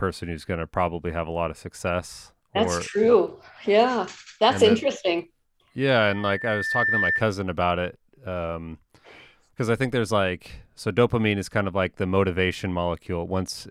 person who's going to probably have a lot of success that's or, true yeah that's interesting yeah, and like I was talking to my cousin about it because um, I think there's like so dopamine is kind of like the motivation molecule. Once